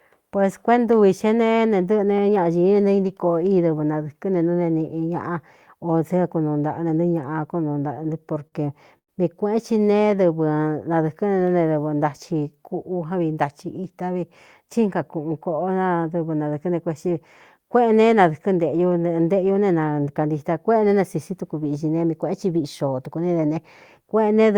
Pues kuéꞌén ntuvi xe neé ne ntɨ́ꞌɨ ne ñaꞌa ñīni é ne intíkoo í dɨvɨ nadɨ̄kɨ́n ne nú neé niꞌi ñaꞌa o dékunu ntaꞌa ne ntɨɨ́ ñaꞌa kúnu ntaꞌanɨ porke mii kuēꞌén thi neé dɨvɨ nadɨ̄kɨ́ ne nánee dɨvɨ ntachi kuꞌu ján vi ntachi itá vi tsí nka kuꞌun kōꞌo adɨvɨ nadɨ̄kɨ́n ne kuetsí kuéꞌēn neé nadɨ̄kɨ́n nteꞌ ñu enteꞌñu ne nakantita kuéꞌe ne ne sīsí tuku viꞌi ñi ne mii kuēꞌén ti viꞌi xoō tuku né dene kuéꞌēn né